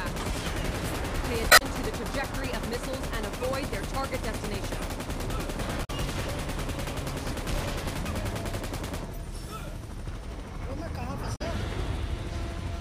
Pay to the trajectory of missiles and avoid their target destination.